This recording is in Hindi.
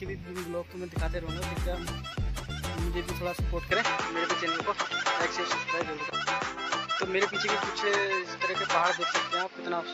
के भी ब्लॉग को मैं दिखाते रहूँगा कृपया मुझे भी थोड़ा सपोर्ट करें मेरे भी चैनल को लाइक से सब्सक्राइब जरूर करें तो मेरे पीछे भी कुछ इस तरह के पहाड़ देख सकते हैं आप कितना